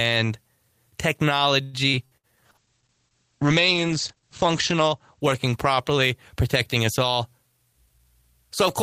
and technology remains functional, working properly, protecting us all. So, of